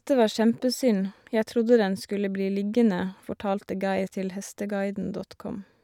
Dette var kjempesynd, jeg trodde den skulle bli liggende, fortalte Geir til hesteguiden.com.